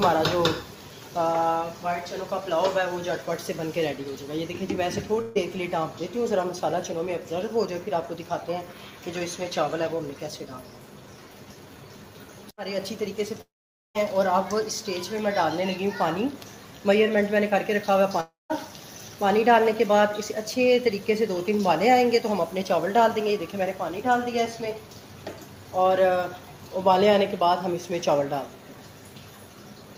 हमारा जो वाइट चनों का पुलाव है वो झटपट से बन के रेडी हो जाएगा ये देखिए जी वैसे थोड़ी देर के लिए डांप देती हूँ ज़रा मसाला चनों में ऑब्जर्व हो जाए फिर आपको दिखाते हैं कि जो इसमें चावल है वो हमने कैसे डाल सारे अच्छी तरीके से भून हैं और अब स्टेज में मैं डालने लगी हूँ पानी मयरमेंट मैंने करके रखा हुआ है पानी पानी डालने के बाद इसे अच्छे तरीके से दो तीन उबाले आएंगे तो हम अपने चावल डाल देंगे ये देखिए मैंने पानी डाल दिया इसमें और उबाले आने के बाद हम इसमें चावल डाल देंगे